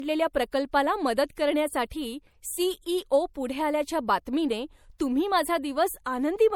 प्रकल्पाला मदत करण्यासाठी सी.ई.ओ. पुढे आल्याच्या बातमीने तुम्ही माझा दिवस आनंदी